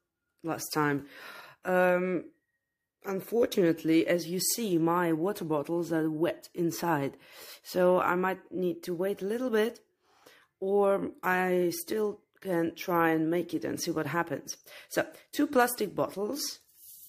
last time. Um, unfortunately, as you see, my water bottles are wet inside, so I might need to wait a little bit, or I still can try and make it and see what happens. So, two plastic bottles,